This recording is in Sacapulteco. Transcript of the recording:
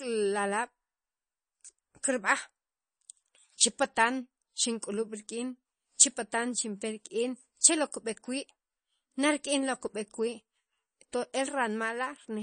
lalaab' kirb'aj che patan xink'ulub' rik'in, che patan xinpe rik'in, che lon kib'eek wii', na rik'in lon tonces ranma' la'